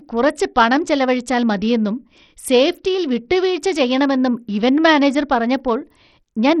കുറച്ച് പണം ചെലവഴിച്ചാൽ മതിയെന്നും സേഫ്റ്റിയിൽ വിട്ടുവീഴ്ച ചെയ്യണമെന്നും ഇവന്‍റ് മാനേജർ പറഞ്ഞപ്പോള്‍ ഞാൻ